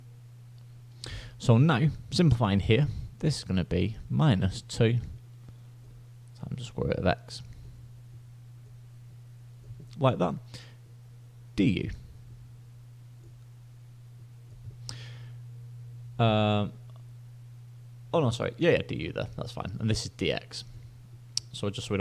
So now, simplifying here, this is going to be minus 2 times the square root of x. Like that. du. Um, oh no, sorry. Yeah, yeah, du there. That's fine. And this is dx. So just so we